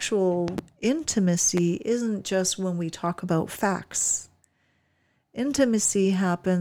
actual intimacy isn't just when we talk about facts. Intimacy happens